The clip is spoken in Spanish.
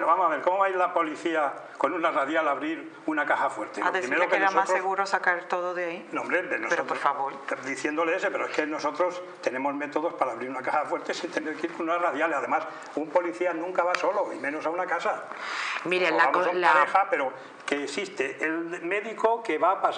vamos a ver cómo va a ir la policía con una radial a abrir una caja fuerte a decirle que, era más seguro sacar todo de ahí no hombre nosotros, pero por favor diciéndole ese pero es que nosotros tenemos métodos para abrir una caja fuerte sin tener que ir con una radial además un policía nunca va solo y menos a una casa miren la, la... pareja pero que existe el médico que va a pasar